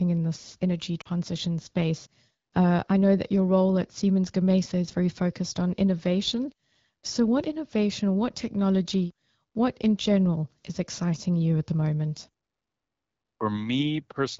in this energy transition space. Uh, I know that your role at Siemens Gamesa is very focused on innovation. So, what innovation, what technology, what in general is exciting you at the moment? For me personally,